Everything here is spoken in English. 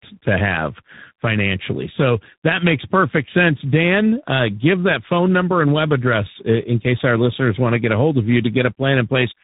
to have financially. So that makes perfect sense. Dan, uh, give that phone number and web address in case our listeners want to get a hold of you to get a plan in place